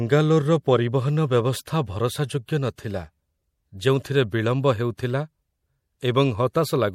ବାଙ୍ଗାଲୋର୍‌ର ପରିବହନ ବ୍ୟବସ୍ଥା ଭରସାଯୋଗ୍ୟ ନଥିଲା, ଯେଉଁଥିରେ ବିଳମ୍ବ ହେଉଥିଲା ଏବଂ ହତାଶ